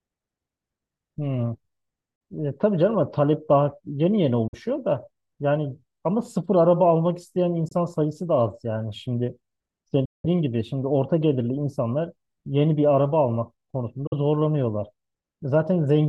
Hmm. E, tabii canım ama talep daha yeni yeni oluşuyor da yani ama sıfır araba almak isteyen insan sayısı da az yani şimdi senin dediğin gibi şimdi orta gelirli insanlar yeni bir araba almak konusunda zorlanıyorlar. Zaten